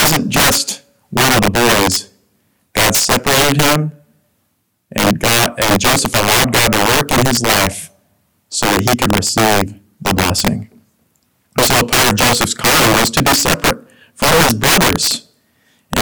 wasn't just one of the boys. God separated him and God and Joseph allowed God to work in his life so that he could receive the blessing. And so a part of Joseph's calling was to be separate from his brothers.